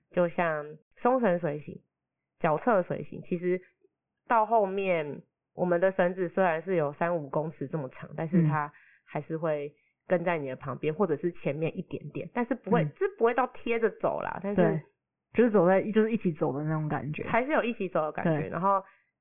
就像松绳随行、脚侧随行，其实到后面，我们的绳子虽然是有三五公尺这么长，但是它还是会跟在你的旁边，或者是前面一点点，但是不会，是不会到贴着走啦。但是就是走在，就是一起走的那种感觉，还是有一起走的感觉，然后。